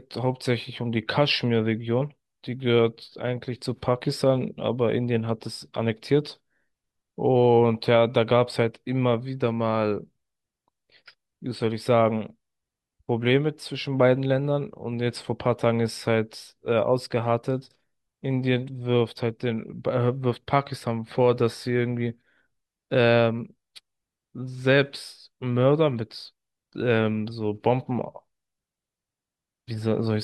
geht hauptsächlich um die Kaschmir-Region. Die gehört eigentlich zu Pakistan, aber Indien hat es annektiert. Und ja, da gab es halt immer wieder mal, wie soll ich sagen, Probleme zwischen beiden Ländern und jetzt vor paar Tagen ist halt äh, ausgeartet. Indien wirft halt den, äh, wirft Pakistan vor, dass sie irgendwie ähm, selbst Mörder mit ähm, so Bomben, wie so- soll ich